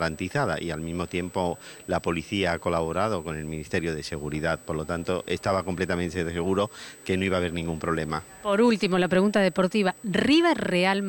garantizada y al mismo tiempo la policía ha colaborado con el Ministerio de Seguridad, por lo tanto estaba completamente seguro que no iba a haber ningún problema. Por último, la pregunta deportiva, Riva Real